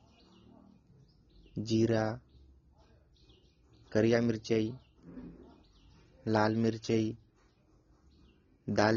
जीरा, कारिया मिर्चाई, लाल मिर्चाई, दाल